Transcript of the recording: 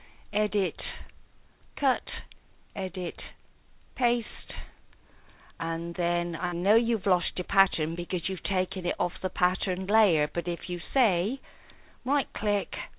edit, cut, edit, paste and then I know you've lost your pattern because you've taken it off the pattern layer but if you say right click